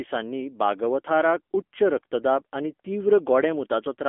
दिसांनी बागवथाराक उच्च रक्तदाब आनी तीव्र गोडेंमूताचो